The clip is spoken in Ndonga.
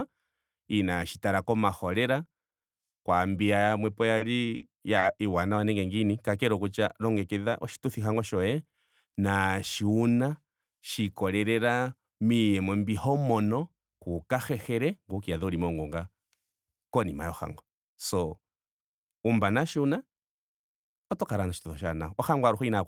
inaashi tala komaholela. kwaambi yimwe po yali iiwanawa nenge niingi. kakele okugya ashike longekidha oshituthi hango shoye naashi wuna. shiikolelela miiyemo mbi ho mono. kuu ka hehele. ngoye wuka iyadhe wuli moongunga konima yohango. So uumba naasho wuna oto kala noshituthi oshaanawa. Ohango aluhe oyina ashike